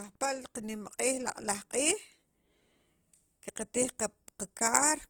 kajpa' li qanimq'iij laq'laj q'iij qaqe qakij qakar